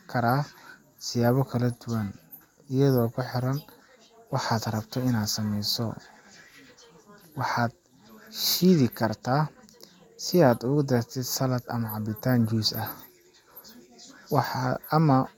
karaa siyaabo kala duwan iyadoo ku xiran waxaad rabto inaad sameyso waad shiidi kartaa si aad ugu dartid salad ama cabitaan juice ah, ama